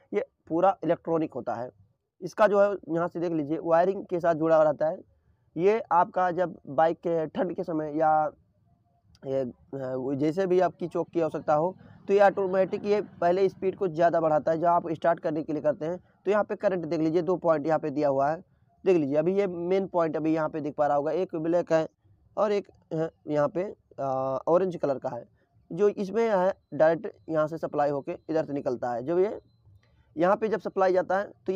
ये पूरा इलेक्ट्रॉनिक होता है इसका जो है यहाँ से देख लीजिए वायरिंग के साथ जुड़ा रहता है ये आपका जब बाइक के ठंड के समय या जैसे भी आपकी चौक की आवश्यकता हो तो ये ऑटोमेटिक ये पहले स्पीड को ज़्यादा बढ़ाता है जब आप स्टार्ट करने के लिए करते हैं तो यहाँ पे करंट देख लीजिए दो पॉइंट यहाँ पे दिया हुआ है देख लीजिए अभी ये मेन पॉइंट अभी यहाँ पे दिख पा रहा होगा एक ब्लैक है और एक यहाँ पे ऑरेंज कलर का है जो इसमें है डायरेक्ट यहाँ से सप्लाई होके इधर से निकलता है जब ये यहाँ पे जब सप्लाई जाता है तो